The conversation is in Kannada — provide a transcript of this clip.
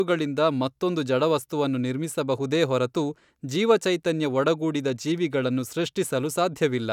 ವಸ್ತುಗಳಿಂದ ಮತ್ತೊಂದು ಜಡವಸ್ತುವನ್ನು ನಿರ್ಮಿಸಬಹುದೇ ಹೊರತು ಜೀವಚೈತನ್ಯ ಒಡಗೂಡಿದ ಜೀವಿಗಳನ್ನು ಸೃಷ್ಟಿಸಲು ಸಾಧ್ಯವಿಲ್ಲ.